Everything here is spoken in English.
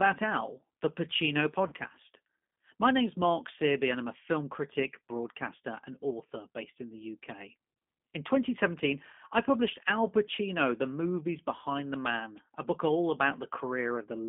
About Al, the Pacino podcast. My name's Mark Searby, and I'm a film critic, broadcaster, and author based in the UK. In 2017, I published Al Pacino, The Movies Behind the Man, a book all about the career of the